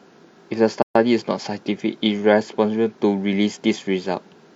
if the study is not scientific irresponsible to release these results